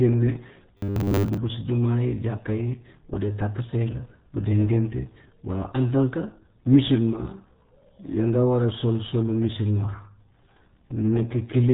génnee danga mun a dugg si jumaa yi jàkka yi bu dee takk sëy la, bu dee ngénte, waaw en tant que musulman danga war a sol solu musulman, mu nekk kilifa